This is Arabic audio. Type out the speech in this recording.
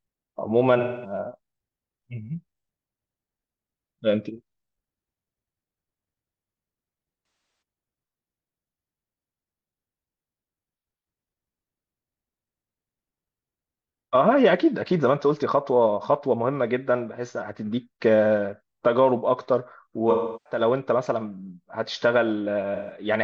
عموما مهم. انت اه هي اكيد اكيد زي ما انت قلتي خطوه خطوه مهمه جدا بحيث هتديك آه، تجارب اكتر وحتى لو انت مثلا هتشتغل آه، يعني